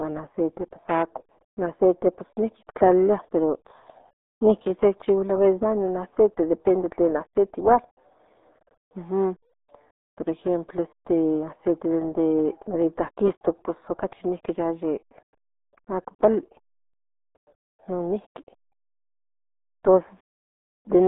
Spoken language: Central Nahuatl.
Guan aceite pues aco niqui tlalilia sequi chiguilia daño depende in aceite por ejemplo aceite de inorita quishto casi amo cuali non ninqui tos den